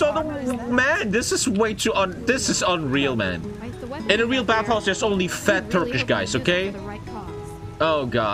all the man? This is way too un. This is unreal, man. In a real bathhouse, there's only fat Turkish guys. Okay. Oh god.